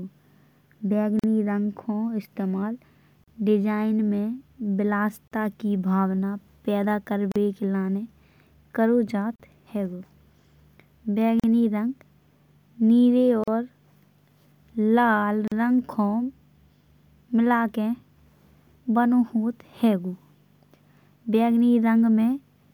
बैंगनी रंग को इस्तमाल डिजाइन में विलासिता की भावना पैदा करबे के लाने करो जात हैंगो। बैंगनी रंग नीली और लाल रंग को मिला के बानो होत हैंगो। बैंगनी रंग में